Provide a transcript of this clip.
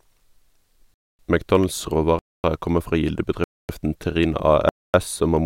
McDonalds råvarer kommer fra Gilde-bedriften Terina AS som har